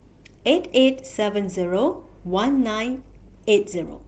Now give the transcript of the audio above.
eight eight seven Zero one nine eight Zero